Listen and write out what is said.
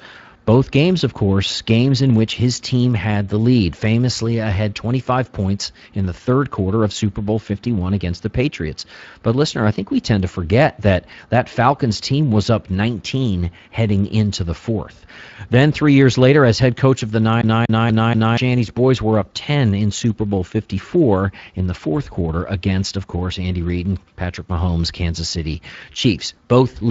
Both games, of course, games in which his team had the lead, famously ahead 25 points in the third quarter of Super Bowl 51 against the Patriots. But, listener, I think we tend to forget that that Falcons team was up 19 heading into the fourth. Then, three years later, as head coach of the Niners, Shanny's boys were up 10 in Super Bowl 54 in the fourth quarter against, of course, Andy Reid and Patrick Mahomes, Kansas City Chiefs. Both